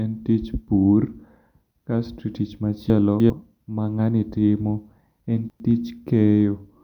en tich pur, kasto tich machielo ma ng'ani timo, en tich keyo.